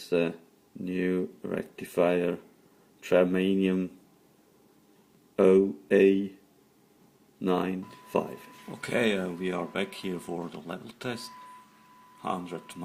a new rectifier Germanium OA95. Okay, uh, we are back here for the level test. 100